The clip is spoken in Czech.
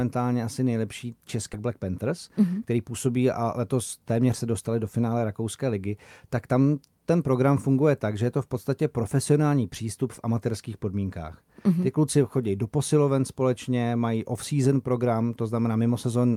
momentálně asi nejlepší český Prague Black Panthers, hmm který působí a letos téměř se dostali do finále Rakouské ligy, tak tam ten program funguje tak, že je to v podstatě profesionální přístup v amatérských podmínkách. Mm-hmm. Ty kluci chodí do posiloven společně, mají off-season program, to znamená mimo sezon